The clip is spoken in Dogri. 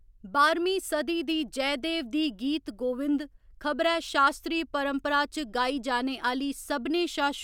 बाह्‌रमीं सदी दी जयदेव दी गीत गोविंद खबरै शास्त्रीय परंपरा च गाई जाने आह्‌ली सभनें शा